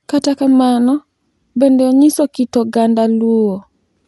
Kata kamano, bende onyiso kit oganda Luo.